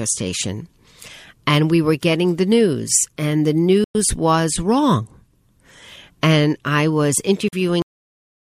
station, and we were getting the news, and the news was wrong. And I was interviewing